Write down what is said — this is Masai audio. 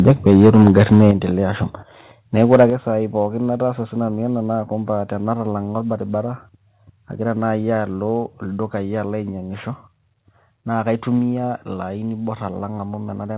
peyie etum ingarrin aiendelea ashom. Neeku ore ake isaai pookin nataasa sinanu ena naa kwamba tenatalang'a orbaribara agira naai alo ildukaai alo ainy'iang'isho naa akaitumia ilo aini oiborr alang' amu menare